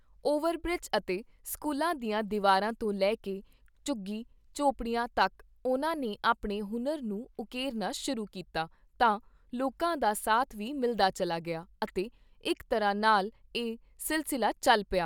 Over bridge ਅਤੇ ਸਕੂਲਾਂ ਦੀਆਂ ਦੀਵਾਰਾਂ ਤੋਂ ਲੈ ਕੇ ਝੁੱਗੀ ਝੌਂਪੜੀਆਂ ਤੱਕ ਉਨ੍ਹਾਂ ਨੇ ਆਪਣੇ ਹੁਨਰ ਨੂੰ ਉਕੇਰਨਾ ਸ਼ੁਰੂ ਕੀਤਾ ਤਾਂ, ਲੋਕਾਂ ਦਾ ਸਾਥ ਵੀ ਮਿਲਦਾ ਚਲਾ ਗਿਆ ਅਤੇ ਇਕ ਤਰ੍ਹਾਂ ਨਾਲ ਇਹ ਸਿਲਸਿਲਾ ਚਲ ਪਿਆ।